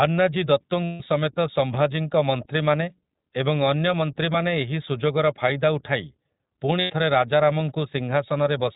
ଆନ୍ନାଜୀ ଦତ୍ତୋଙ୍କ ସମେତ ସମ୍ଭାଜୀଙ୍କ ମନ୍ତ୍ରୀମାନେ ଏବଂ ଅନ୍ୟ ମନ୍ତ୍ରୀମାନେ ଏହି ସୁଯୋଗର ଫାଇଦା ଉଠାଇ ପୁଣି ଥରେ ରାଜାରାମଙ୍କୁ ସିଂହାସନରେ